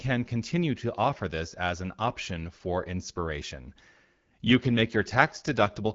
can continue to offer this as an option for inspiration. You can make your tax deductible